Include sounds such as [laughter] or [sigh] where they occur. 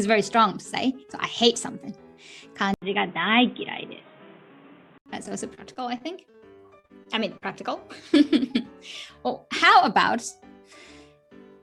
is very strong to say. So I hate something kanji That's also practical, I think. I mean, practical. [laughs] well, how about